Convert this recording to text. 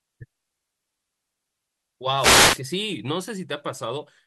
Wow, es que sí, no sé si te ha pasado.